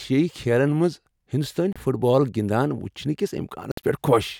ایشیٲیی کھیلن منٛز ہنٛدوستٲنۍ فُٹ بال گنٛدان وُچھنہٕ کس امکانس پیٹھ خۄش ۔